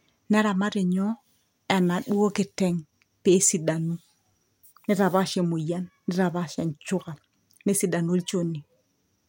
neramat inyoo enaduo kiteng pesidanu nitapaash emoyian nitapaash enchuka nesidanu olchoni